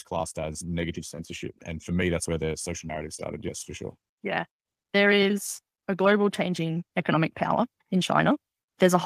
classed as negative censorship. And for me, that's where the social narrative started. Yes, for sure. Yeah. There is a global changing economic power in China. There's a whole lot